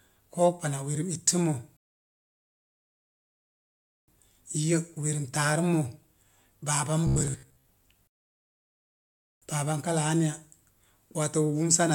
ko̱o̱ kpana wesum ittəmo, yə' werum taarumo. Baaban bər, baaban kala anya. Wato wumsa na